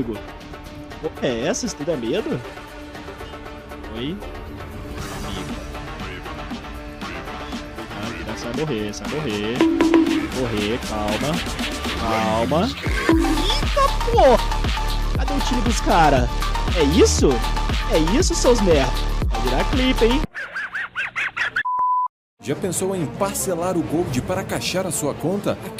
é essa? Você dá medo? Oi? amigo Ah, você vai morrer, você vai morrer. Morrer, calma. Calma. Eita porra! Cadê o time dos caras? É isso? É isso, seus merda? Vai virar clipe, hein? Já pensou em parcelar o Gold para caixar a sua conta? Aqui